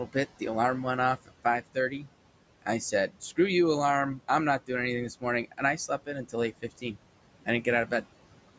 bit. The alarm went off at 5:30. I said, "Screw you, alarm! I'm not doing anything this morning," and I slept in until 8:15. I didn't get out of bed.